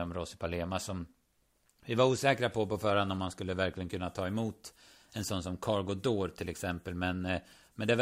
om Rossi Palema som vi var osäkra på på förhand om man skulle verkligen kunna ta emot en sån som Cargo Door till exempel. Men eh, med det